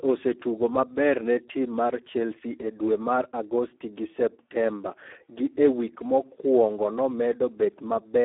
osetugo maber ne tim mar Chelsea e dwe mar Agosti gi Septemba gi e wik kokwongo nomedo bedo maber